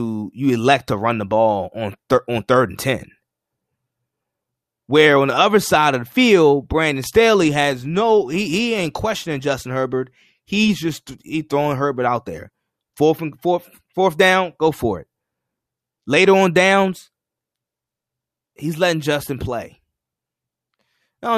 to you elect to run the ball on thir- on third and 10 where on the other side of the field brandon staley has no he, he ain't questioning justin herbert he's just he throwing herbert out there fourth and fourth fourth down go for it later on downs he's letting justin play i don't